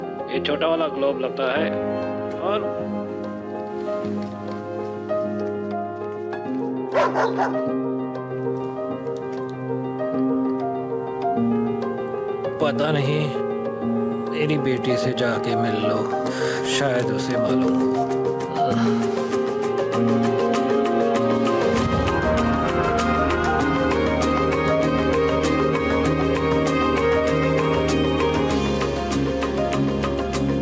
ये छोटा वाला ग्लोब लगता है और पता नहीं मेरी बेटी से जाके मिल लो शायद उसे मालूम हो